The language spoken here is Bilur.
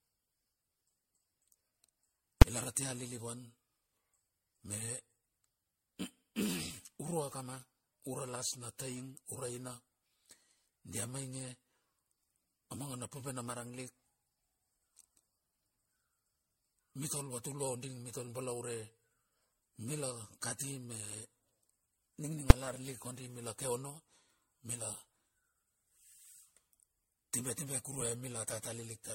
I lar atia livuan urua kama ura lasna taing ura ana dia mainge a mangana pepenamarang lik. Mitol va tulua oding mitol balaure mila kati me ningning a lar lik andi mila ke ona. Mila tibetibe kur ue mila tataliklik tar